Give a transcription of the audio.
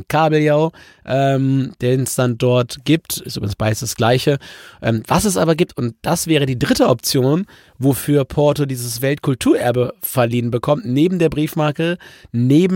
Kabeljau, ähm, den es dann dort gibt. Ist übrigens beides das Gleiche. Ähm, was es aber gibt, und das wäre die dritte Option, wofür Porto dieses Weltkulturerbe verliehen bekommt, neben der Briefmarke, neben